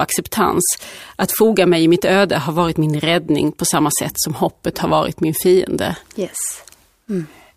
acceptans. Att foga mig i mitt öde har varit min räddning på samma sätt som hoppet har varit min fiende. Yes. Mm.